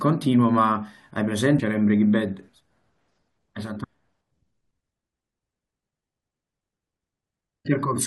continuo, ma hai presente c'era in Breaking Bad? Esattamente. Better Call